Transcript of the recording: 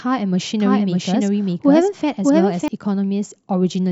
car and machinery makers who haven't fared as well as economists originally